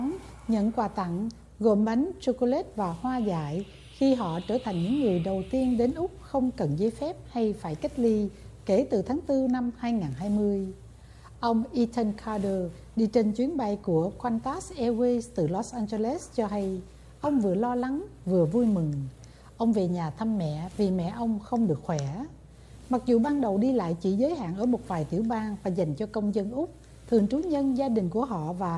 nhận quà tặng gồm bánh, chocolate và hoa dại khi họ trở thành những người đầu tiên đến Úc không cần giấy phép hay phải cách ly kể từ tháng 4 năm 2020. Ông Ethan Carter đi trên chuyến bay của Qantas Airways từ Los Angeles cho hay Ông vừa lo lắng vừa vui mừng Ông về nhà thăm mẹ vì mẹ ông không được khỏe Mặc dù ban đầu đi lại chỉ giới hạn ở một vài tiểu bang và dành cho công dân Úc Thường trú nhân gia đình của họ và